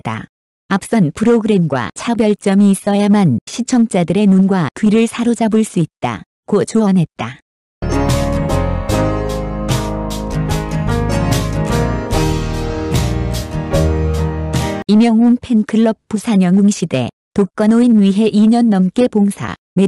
앞선 프로그램과 차별점이 있어야만 시청자들의 눈과 귀를 사로잡을 수 있다. 고 조언했다. 이명웅 팬클럽 부산 영웅시대 독거노인 위해 2년 넘게 봉사